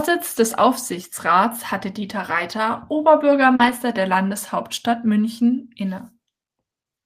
Vorsitz des Aufsichtsrats hat Dieter Reiter, Oberbürgermeister der Landeshauptstadt München, inne.